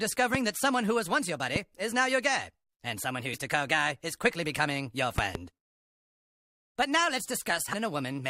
discovering that someone who was once your buddy is now your gay. And someone who you used to call guy is quickly becoming your friend. But now let's discuss and a woman